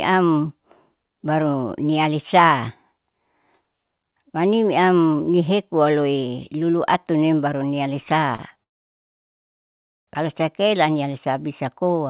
baru nialisa, manimi am nihekualoi luluatunim baru nialisa kalo sakaela nialisa bisa koa